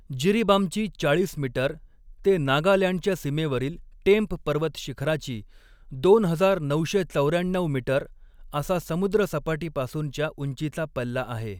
जिरीबामची चाळीस मीटर ते नागालँडच्या सीमेवरील टेम्प पर्वत शिखराची दोन हजार नऊशे चौऱ्याण्णऊ मीटर असा समुद्रसपाटीपासूनच्या उंचीचा पल्ला आहे.